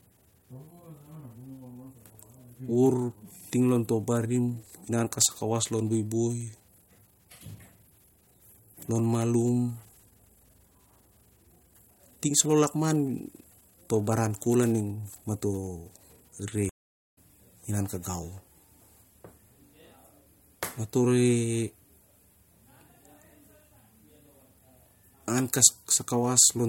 Ur ting lon to barim sai kawas lon buibui lon ma. Lum ting son lakman to barau kol aning mato re in an kagau mato re inan kasai kawas lon